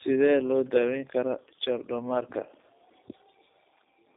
Sidee loo daweyn karaa chordomarka?